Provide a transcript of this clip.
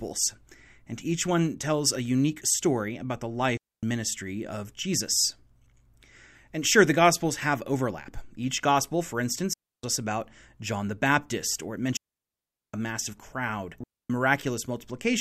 Gospels, and each one tells a unique story about the life ministry of Jesus. And sure, the Gospels have overlap. Each Gospel, for instance, us about John the Baptist, or it mentions massive crowd with miraculous multiplication